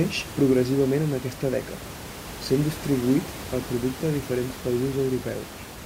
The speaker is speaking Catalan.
creix progressivament en aquesta dècada, sent distribuït el producte a diferents països europeus.